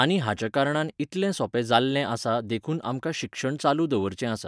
आनी हाच्या कारणान इतलें सोंपें जाल्लें आसा देखून आमकां शिक्षण चालू दवरचें आसा.